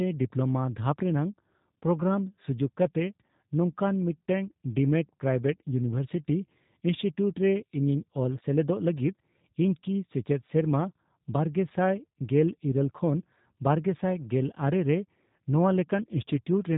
ᱨᱮ ᱰᱤᱯᱞᱳᱢᱟ ᱫᱷᱟᱯ ᱨᱮᱱᱟᱜ ᱯᱨᱳᱜᱨᱟᱢ ᱥᱩᱡᱩᱠ ᱠᱟᱛᱮ ᱱᱚᱝᱠᱟᱱ ᱢᱤᱫᱴᱟᱝ ᱰᱤᱢᱰ ᱯᱨᱟᱭᱵᱷᱮᱴ ᱤᱭᱩᱱᱤᱣᱮᱨᱥᱤᱴᱤ ᱤᱱᱥᱴᱤᱴᱤᱭᱩᱴ ᱨᱮ ᱤᱧᱤᱧ ᱚᱞ ᱥᱮᱞᱮᱫᱚᱜ ᱞᱟᱹᱜᱤᱫ, ᱤᱧ ᱠᱤ ᱥᱮᱪᱮᱫ ᱥᱮᱨᱢᱟ ᱵᱟᱨᱜᱮᱥᱟᱭ ᱜᱮᱞ ᱤᱨᱟᱹᱞ ᱠᱷᱚᱱ ᱵᱟᱨᱜᱮᱥᱟᱭ ᱜᱮᱞ ᱟᱨᱮ ᱨᱮ ᱱᱚᱣᱟ ᱞᱮᱠᱟᱱ ᱤᱱᱥᱴᱤᱴᱤᱭᱩᱴ